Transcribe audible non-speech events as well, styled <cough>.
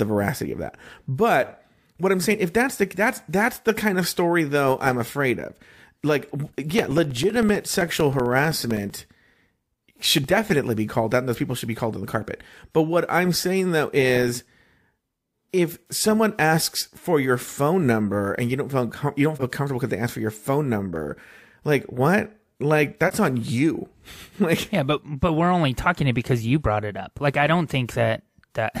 veracity of that. But what I'm saying, if that's the that's that's the kind of story though, I'm afraid of like yeah, legitimate sexual harassment should definitely be called out and those people should be called to the carpet. But what I'm saying though is if someone asks for your phone number and you don't feel com- you don't feel comfortable because they ask for your phone number, like what? Like that's on you. <laughs> like Yeah, but but we're only talking it because you brought it up. Like I don't think that that